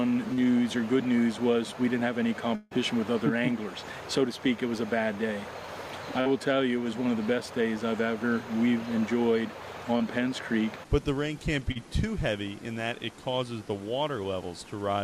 one news or good news was we didn't have any competition with other anglers. So to speak, it was a bad day. I will tell you it was one of the best days I've ever we've enjoyed on Penns Creek. But the rain can't be too heavy in that it causes the water levels to rise